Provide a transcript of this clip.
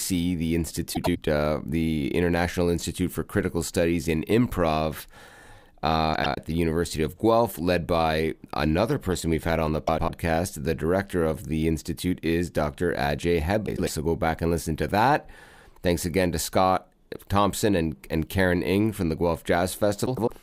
the Institute, uh, the International Institute for Critical Studies in Improv. Uh, at the University of Guelph, led by another person we've had on the podcast. The director of the institute is Dr. Ajay Heble. So go back and listen to that. Thanks again to Scott Thompson and, and Karen Ing from the Guelph Jazz Festival.